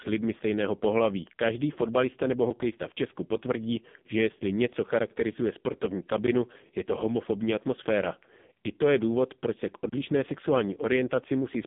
s lidmi stejného pohlaví. Každý fotbalista nebo hokejista v Česku potvrdí, že jestli něco charakterizuje sportovní kabinu, je to homofobní atmosféra. I to je důvod, proč se k odlišné sexuální orientaci musí